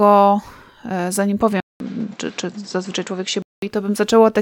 e, zanim powiem, czy, czy zazwyczaj człowiek się boi, to bym zaczęła od